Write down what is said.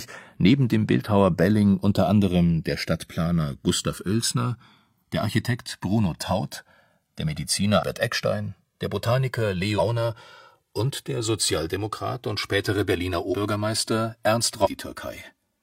neben dem Bildhauer Belling unter anderem der Stadtplaner Gustav Oelsner, der Architekt Bruno Taut, der Mediziner Albert Eckstein, der Botaniker Leo Brauner und der Sozialdemokrat und spätere Berliner Oberbürgermeister Ernst die Türkei.